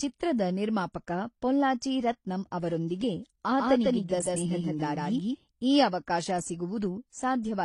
ಚಿತ್ರದ ನಿರ್ಮಾಪಕ ಪೊಲ್ಲಾಚಿ ರತ್ನಂ ಅವರೊಂದಿಗೆ ಆತನಿಗಿದ್ದ ಸ್ನೇಹದಿಂದಾಗಿ ಈ ಅವಕಾಶ ಸಿಗುವುದು ಸಾಧ್ಯವಾಯಿತು.